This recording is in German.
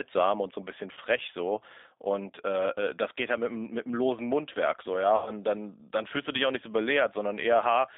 und so ein bisschen frech so und äh, äh das geht halt mit, mit einem losen Mundwerk so, ja, dann, dann, dann fühlst du dich auch nicht so belehrt, sondern eher, ha,